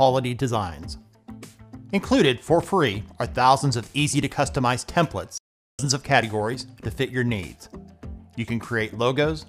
quality designs. Included for free are thousands of easy to customize templates dozens of categories to fit your needs. You can create logos,